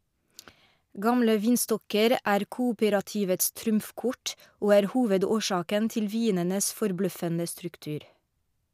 Gamle vinstokker er kooperativets trumfkort, og er hovedårsaken til vinenes forbløffende struktur.